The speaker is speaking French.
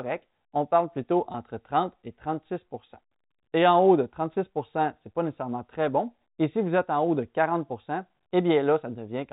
correct, on parle plutôt entre 30 et 36 Et en haut de 36 ce n'est pas nécessairement très bon. Et si vous êtes en haut de 40 eh bien là, ça devient